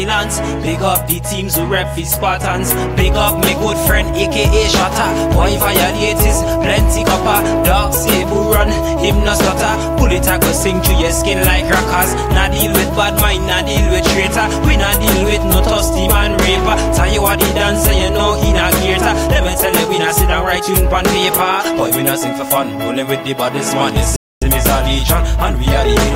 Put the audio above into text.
lands, big up the teams who rep for Spartans, big up my good friend aka Shatta, boy violators, plenty copper, dark him no stutter, bullet a go sing through your skin like rockers. Not deal with bad mind, not deal with traitor. We not deal with no tough steam and raper. Tell you what he done, say you know he not gator can't sit down write tune pan paper Boy, we not sing for fun, rolling with the baddest man You see me, a and we are the hit